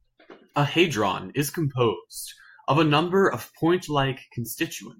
A hadron is composed of a number of point-like constituents,